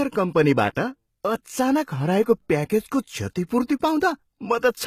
कम्पनीबाट अचानक हराएको प्याकेजको क्षतिपूर्ति पाउँदा म त